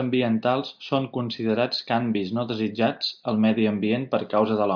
ambientals són considerats canvis no desitjats al medi ambient per causa de